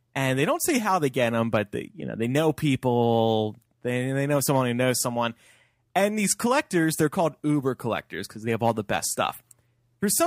and they don't say how they get them, but they you know they know people, they they know someone who knows someone, and these collectors they're called Uber collectors because they have all the best stuff. For some